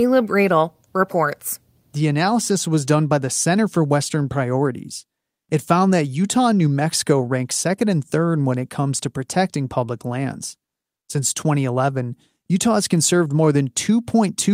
Kaleb Roedel reports. The analysis was done by the Center for Western Priorities. It found that Utah and New Mexico rank second and third when it comes to protecting public lands. Since 2011, Utah has conserved more than 2.2